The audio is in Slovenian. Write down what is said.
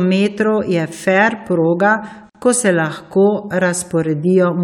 metrov je fer proga, ko se lahko razporedijo